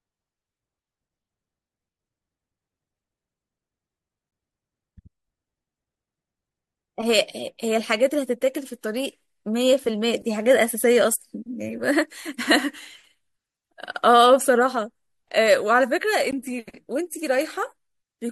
هي هي الحاجات اللي هتتاكل في الطريق مية في المية دي حاجات أساسية أصلا يعني بقى- اه بصراحة آه وعلى فكرة انتي وانتي رايحة